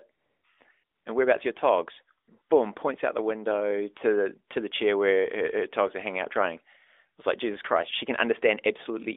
And whereabouts are your togs? Boom, points out the window to the, to the chair where her, her togs are hanging out drying. I was like, Jesus Christ, she can understand absolutely